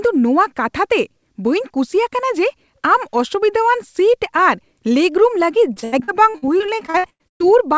ᱫᱚ ᱱᱚᱣᱟ ᱠᱟᱛᱷᱟ ᱛᱮ ᱵᱟᱹᱧ ᱠᱩᱥᱤ ᱟᱠᱟᱱᱟ ᱡᱮ ᱟᱢ ᱚᱥᱩᱵᱤᱫᱟᱣᱟᱱ ᱥᱤᱴ ᱟᱨ ᱞᱮᱜᱽᱨᱩᱢ ᱞᱟᱹᱜᱤᱫᱽ ᱡᱟᱭᱜᱟ ᱵᱟᱝ ᱦᱩᱭᱩᱜ ᱞᱮᱠᱟᱱ ᱴᱩᱨ